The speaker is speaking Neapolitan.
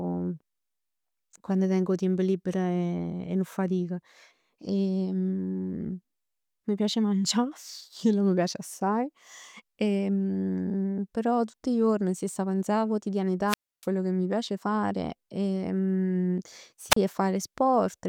quann teng 'o tiemp libero e, e nun fatic. Mi piace 'e mangià chell m' piace assaje e però tutt 'e juorn si avess pensà 'a quotidianetà chell ca m' piace fare, sì è fare sport,